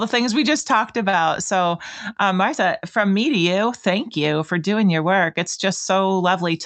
the things we just talked about. So, um, Martha, from me to you, thank you for doing your work. It's just so lovely